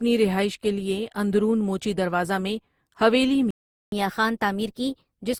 اپنی رہائش کے لیے اندرون موچی دروازہ میں حویلی میاں خان تعمیر کی جس